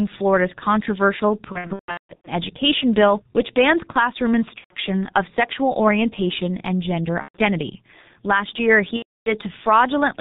Florida's controversial Parental Rights and Education Bill, which bans classroom instruction of sexual orientation and gender identity. Last year, he to fraudulently